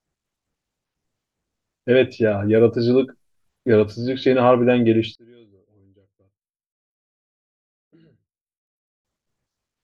Evet ya yaratıcılık yaratıcılık şeyini harbiden geliştiriyordu oyuncaklar.